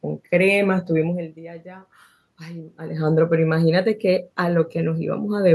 con crema, estuvimos el día allá. Ay, Alejandro, pero imagínate que a lo que nos íbamos a